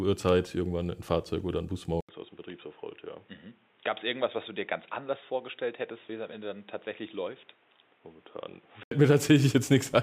Uhrzeit irgendwann ein Fahrzeug oder ein Bus morgens aus dem Betriebshof rollt. Ja. Mhm. Gab es irgendwas, was du dir ganz anders vorgestellt hättest, wie es am Ende dann tatsächlich läuft? Momentan fällt mir tatsächlich jetzt nichts